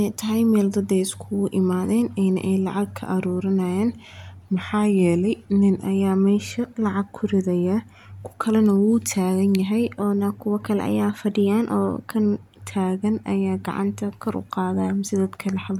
meel dadka iskugu imadhen ena lacag ka arurinayan maxaa yele nin aya mesha lacag kuridhaya kukalana wu tagan yahay kuwa kale aya fadiyan kuwa tagan aya gacanta kor u qadhayan